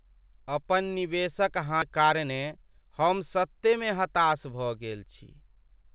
अपन निवेशक हानिक कारणेँ हम सत्ते में हताश भऽ गेल छी।